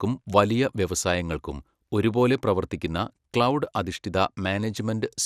വലിയ വ്യവസായങ്ങൾക്കും, ഒരുപോലെ പ്രവർത്തിക്കുന്ന ക്ലൗഡ് അധിഷ്ഠിത മാനേജ്മെന്റ്